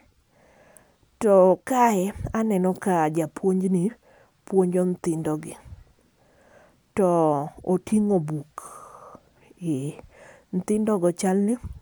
To kae aneno ka japuonj ni puonjo nyithindogi. To oting'o buk. Ee, nyithindo go chalni